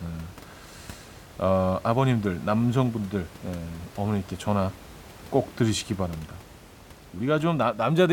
예. 어, 아버님들, 남성분들, 예, 어머니께 전화 꼭 드리시기 바랍니다. 우리가 좀, 나, 남자들이